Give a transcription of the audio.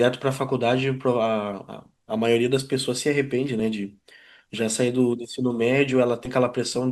para a faculdade, pro- a, a a maioria das pessoas se arrepende, né, de já sair do, do ensino médio, ela tem aquela pressão